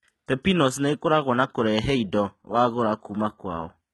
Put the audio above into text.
Pepinos nĩ ĩkoragwo na kũrehe indo wagũra kũũma kwao